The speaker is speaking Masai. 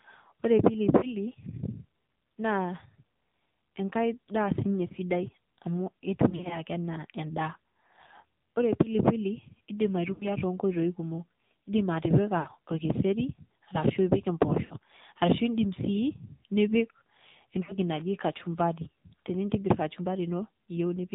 ore pilipili na enkaai ndaa sii ninye sidai amu iitumia ake enaa endaa. Ore pilipili iddim aitumia to nkotoii kumook, idiim atipika olkiseri arashu ipiik mbooshoo, arashu idiim sii nipiik entokii najii kachumbari tinitibiiir kachumbari eiyeu nipiik